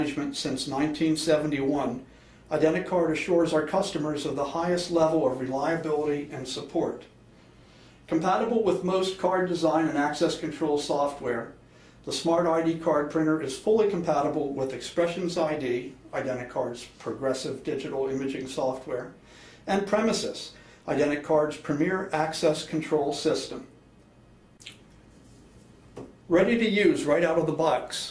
management since 1971, Identicard assures our customers of the highest level of reliability and support. Compatible with most card design and access control software, the Smart ID card printer is fully compatible with Expressions ID Identicard's progressive digital imaging software, and Premises, Identicard's premier access control system. Ready to use right out of the box,